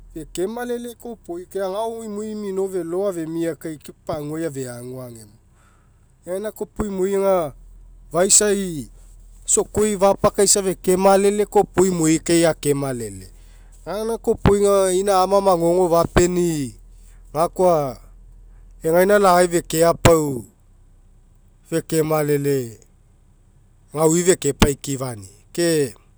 fekemalele kopoi kai agao aga imoi minoi felo afemia kai ke paguai afe agu agemo. Gaina kopoi imoi aga faisai isa okoi falpakaisa feke malele koa iopoga kai akemalele. Gaina kopoga aga inaiama'a magogo fapeni'i, gakoa egaina lagai feke apau fekemalele, gaui fekepaikifani'i. Ke